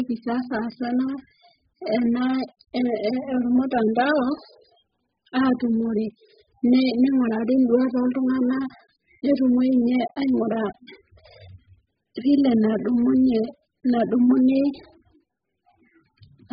kisasa, ena olmutandao, aatumore ningurari duat oooltunganak, netumoi ninye aing'uraa vile nadumuni,